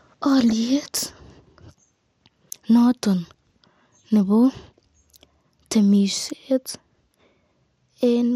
Olyet noton nebo temisyet eng